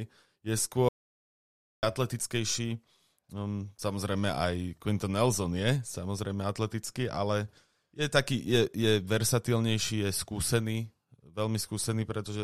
Je skôr, atletickejší. Um, samozrejme aj Quinton Nelson je samozrejme atletický, ale je taký, je, je versatilnejší, je skúsený, veľmi skúsený, pretože